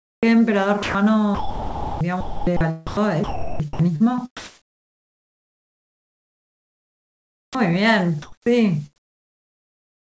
qué emperador romano, digamos, legalizó el cristianismo? Muy bien, sí,